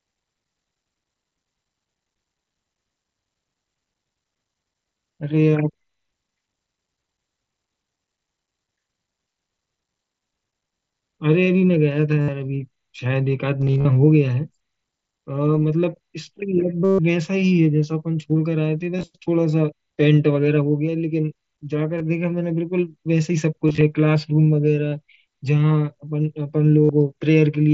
अरे यार अरे अभी मैं गया था यार अभी शायद एक आध महीना हो गया है अ, मतलब स्कूल लगभग वैसा ही है जैसा अपन छोड़ कर आए थे बस थोड़ा सा पेंट वगैरह हो गया लेकिन जाकर देखा मैंने बिल्कुल वैसे ही सब कुछ है क्लासरूम वगैरह जहाँ अपन अपन लोग प्रेयर के